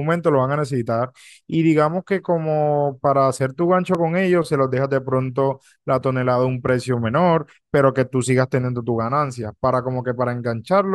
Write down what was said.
momento lo van a necesitar. Y digamos que como para hacer tu gancho con ellos, se los dejas de pronto la tonelada a un precio menor, pero que tú sigas teniendo tu ganancia para como que para engancharlo